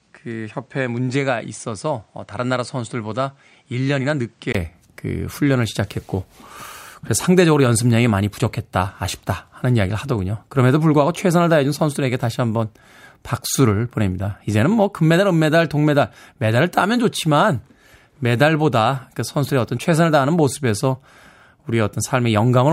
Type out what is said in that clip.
그 협회 문제가 있어서 어, 다른 나라 선수들보다 1년이나 늦게 그 훈련을 시작했고 그래서 상대적으로 연습량이 많이 부족했다, 아쉽다 하는 이야기를 하더군요. 그럼에도 불구하고 최선을 다해준 선수들에게 다시 한번 박수를 보냅니다. 이제는 뭐 금메달, 은메달, 동메달, 메달을 따면 좋지만 메달보다 그 선수들의 어떤 최선을 다하는 모습에서 우리의 어떤 삶의 영감을